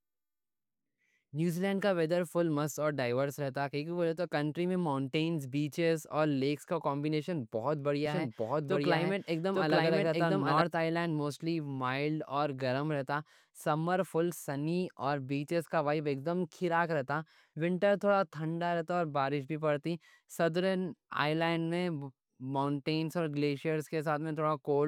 نیوزی لینڈ کا ویدر فل مست اور ڈائیورس رہتا، کائیں کوں بولے تو کنٹری میں ماؤنٹینز، بیچز اور لیکس کا کمبینیشن بہت بڑیا ہے۔ تو کلائمیٹ اگدم الگ رہتا۔ نارتھ آئی لینڈ موسٹلی مائلڈ اور گرم رہتا، سمر فل سنی اور بیچز کا وائب اگدم کھیراک رہتا۔ ونٹر تھوڑا تھنڈا رہتا اور بارش بھی پڑتی۔ سدرن آئی لینڈ میں ماؤنٹینز اور گلیشئرز کے ساتھ میں تھوڑا کولڈ